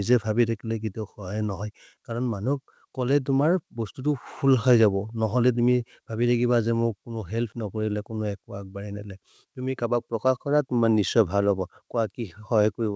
जे भबि रे किले कितो ख्वए नहि। करन् मनोक् कोले तुमर् बो स्तुतु फुल् खए जबो। नोह्ले तुमि भबि रे किबर् जे मो पुनो हेल्फ् न बोले ले, पुनो एक् वक् बले ने ले। जुमि कबक् पोकक् कोन तुमन् नि शभ् अलो बो। ख्वए किखए कुए